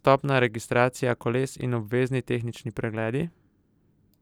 stopnja registracija koles in obvezni tehnični pregledi?